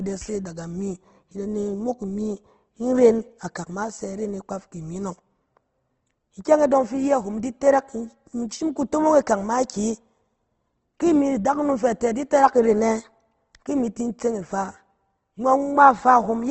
da se daga mi, i da ne mok imi. in ren akak ma sɛ iren e kpaf ki imi nɔng. Ikyɛng e dɔng fi iyɛ hom di tarak, in shim kutomong e kang makiyi. Ki imi adakunom fɛ a di tarak irèn ne, ki imi tin tseng ifa, ngma ngma ifa hom